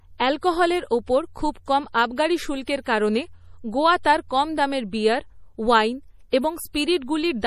অ্যালকোহলের ওপর খুব কম আবগারি শুল্কের কারণে গোয়া তার কম দামের বিয়ার, ওয়াইন এবং স্পিরিটগুলির